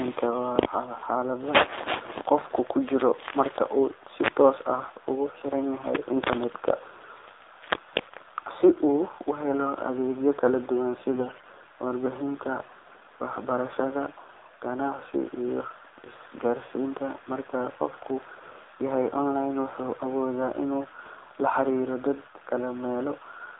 waa xaalad qofku ku jiro marka uu si toos ah ugu xiran yahay internet-ka si uu u helo adeegyo kala duwan sida warbaahinta, waxbarashada, ganacsiga iyo isgaarsiinta. Marka qofku yahay online, wuxuu awoodaa inuu la xiriiro dad kale meelo